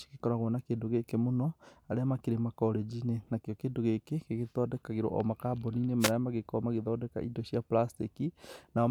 cigĩkoragwo na kĩndũ gĩkĩ mũno, arĩa makĩrĩ makorĩjinĩ. Nakĩo kĩndũ gĩkĩ, gĩgĩthondekagĩrwo o makambuninĩ marĩa magĩkoragwo magĩthondeka indo cia prastĩki. Nao